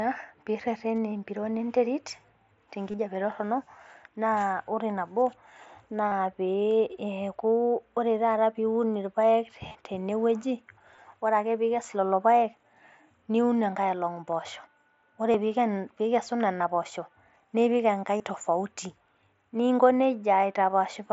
pee irerenie empironi entering tenkijape toronok naa ore nabo naa eeku ore taata peeku ituno irpake teneweji ore Ake pikes lelo park niun enkar olong' imposho. Ore pikesu Nena poosho nipik enkae tofautu ninko neija aitapash